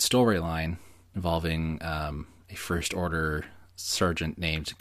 storyline involving um, a First Order sergeant named